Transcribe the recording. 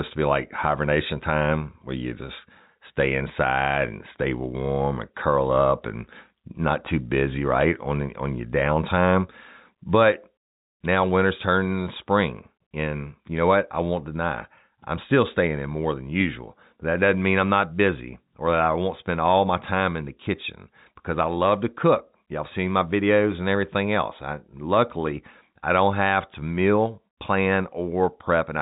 to be like hibernation time where you just stay inside and stay warm and curl up and not too busy, right? On, on your downtime. But now winter's turning spring. And you know what? I won't deny I'm still staying in more than usual. But that doesn't mean I'm not busy or that I won't spend all my time in the kitchen because I love to cook. Y'all seen my videos and everything else. I, luckily, I don't have to meal plan, or prep, and I